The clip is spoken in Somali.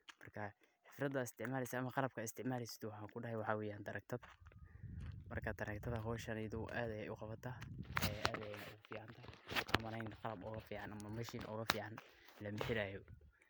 qalabka aad isticmaaleysid waxaa kudeh waa tractor ,marka howshan aad ayeey uqabataa, aad ayeey ufican tahay waxaa umaleyaa qalab ooga fican lama helaayo,